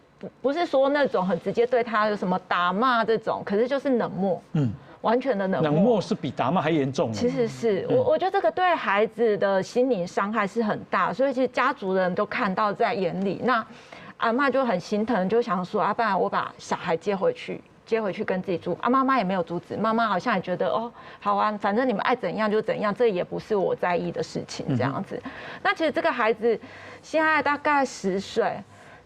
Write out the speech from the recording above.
不不是说那种很直接对他有什么打骂这种，可是就是冷漠。嗯。完全的冷漠，冷漠是比打骂还严重。其实是我，我觉得这个对孩子的心理伤害是很大，所以其实家族人都看到在眼里。那阿妈就很心疼，就想说阿爸，我把小孩接回去，接回去跟自己住。阿妈妈也没有阻止，妈妈好像也觉得哦，好啊，反正你们爱怎样就怎样，这也不是我在意的事情，这样子。那其实这个孩子现在大概十岁，